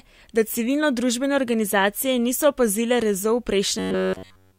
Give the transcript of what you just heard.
da civilno družbene organizacije niso opazile rezov prejšnje vlade.